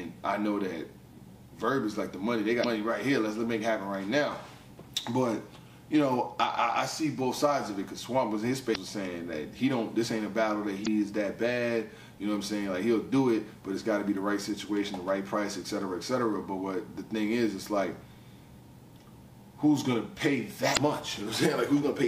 I know that Verb is like the money. They got money right here. Let's let make it happen right now. But you know, I, I, see both sides of it because Swamp was in his spaces was saying that he don't. This ain't a battle that he needs that bad. You know what I'm saying? Like he'll do it, but it's got to be the right situation, the right price, et cetera, et cetera. But what the thing is, it's like who's gonna pay that much? You know what I'm saying? Like who's gonna pay